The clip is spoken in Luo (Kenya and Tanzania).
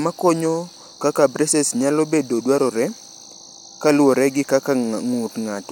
ma konyo kaka braces nyalo bedo dwarore kaluwore gi kaka ng’ut ng’ato